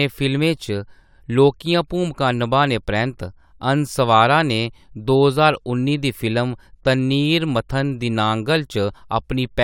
फिल्में च लौह्‌कियां भूमकां निभाने परैंत्त, अनसवारा ने दो ज्हार उन्नी दी फिल्म 'तन्नीर मथन दिनांगल' च अपनी